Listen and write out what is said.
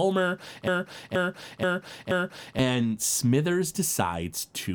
Homer and and Smithers decides to